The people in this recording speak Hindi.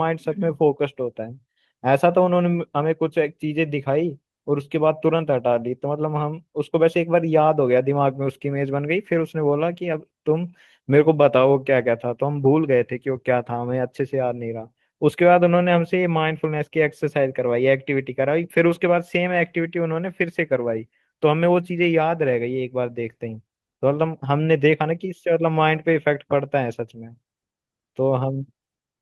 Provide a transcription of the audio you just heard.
माइंड सच में फोकस्ड होता है ऐसा तो उन्होंने हमें कुछ एक चीजें दिखाई और उसके बाद तुरंत हटा दी तो मतलब हम उसको वैसे एक बार याद हो गया दिमाग में उसकी इमेज बन गई फिर उसने बोला कि अब तुम मेरे को बताओ क्या क्या था तो हम भूल गए थे कि वो क्या था हमें अच्छे से याद नहीं रहा उसके बाद उन्होंने हमसे ये माइंडफुलनेस की एक्सरसाइज करवाई एक्टिविटी कराई फिर उसके बाद सेम एक्टिविटी उन्होंने फिर से करवाई तो हमें वो चीजें याद रह गई एक बार देखते ही तो मतलब हमने देखा ना कि इससे मतलब माइंड पे इफेक्ट पड़ता है सच में तो हम